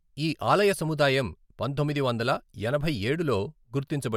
ఈ ఆలయ సముదాయం పంతొమ్మిది వందల ఎనభై ఏడులో గుర్తించబడింది.